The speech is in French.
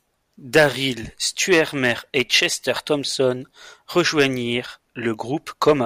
Daryl Stuermer et Chester Thompson rejoignirent le groupe comme